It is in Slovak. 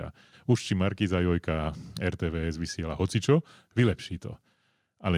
Už či Markiza Jojka RTVS vysiela hocičo, vylepší to ale